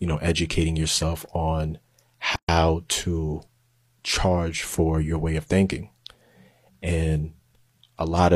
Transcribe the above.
you know educating yourself on how to charge for your way of thinking and a lot